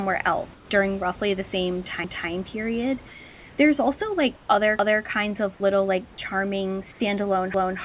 somewhere else during roughly the same time period? There's also like other kinds of little like charming standalone